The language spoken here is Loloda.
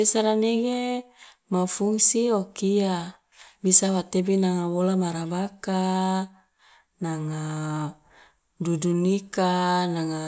sesara nege ma fungsi o kia, bisa wa tebini nanga wola ma rabaka, nanga dudun ika, nanga